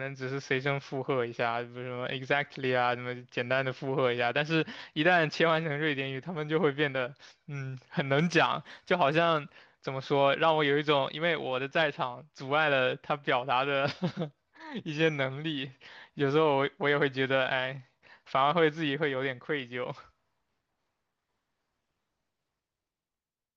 能只是随声附和一下，比如什么 exactly 啊，什么简单的附和一下。但是，一旦切换成瑞典语，他们就会变得，嗯，很能讲，就好像怎么说，让我有一种因为我的在场阻碍了他表达的 一些能力，有时候我我也会觉得，哎，反而会自己会有点愧疚。